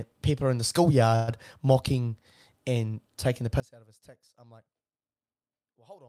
people in the schoolyard mocking and taking the piss